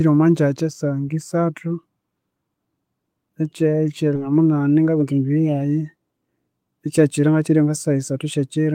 omwangyakya saha ngisathu. Ekye ekyelunch yasaha munani ngabiwunza emibiri yayi, ekyekyiro ngakyira ngasaha isathu syekyiru